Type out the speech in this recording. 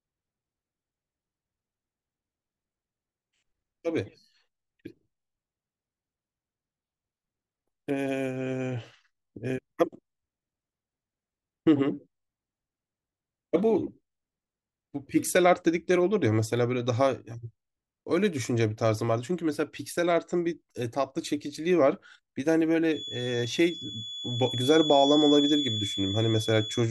Tabii. Ee, e, hı hı. Ya Bu bu pixel art dedikleri olur ya mesela böyle daha Öyle düşünce bir tarzım vardı. Çünkü mesela piksel artın bir e, tatlı çekiciliği var. Bir de hani böyle e, şey ba- güzel bağlam olabilir gibi düşündüm. Hani mesela çocuk